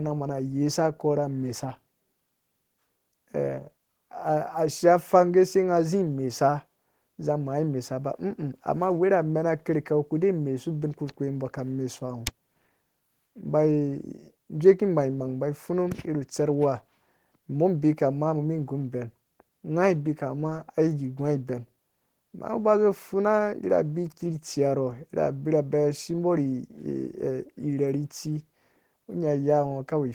na mana yesa ko mesa ashiya pfang gɛ se nga zi imesa za ma imesa ba ama we ra amen akirhake ku de mesu bin kurkpi mbɔ ka mesuwa ngɔ ndzowu kum imangmang mbai pfunun irhu tserh wua mum ibikam mã mi nggum ibɛn ngã ibika nga ma ai gi gua ibɛn ma ngno ba zi pfuna ira abi ikertsia rɔ ira birabe simbɔ irherhi itsi kpu nya iya ngɔ kawu